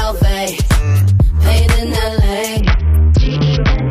all fake? Paid in L.A.